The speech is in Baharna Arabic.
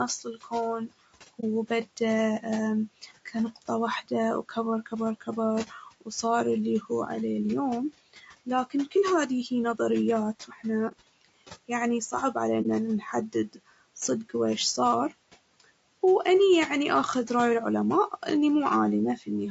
أصل الكون هو بدا كنقطة وحدة وكبر كبر كبر وصار هو اللي عليه اليوم. لكن كل هاذي هي نظريات واحنا يعني صعب علينا ان نحدد صدق ويش صار. وأني يعني آخذ راي العلماء لأني مو عالمة في